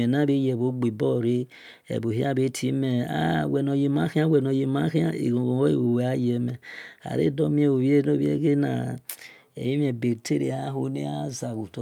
deqaminaye woqe- ball ra ehoharatimo a a we nayemahi wenoyemahi aqhon aqhon owoqa yemi ara domia anovaqana ehinebe tavaqahon a azaqotara